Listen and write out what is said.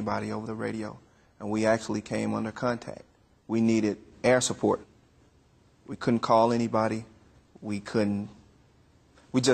anybody over the radio. And we actually came under contact. We needed air support. We couldn't call anybody. We couldn't. We just